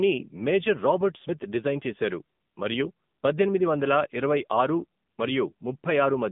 major Robert Smith design చేశారు మరియు పద్దెనిమిది వందల ఇరవై ఆరు మరియు ముప్పై ఆరు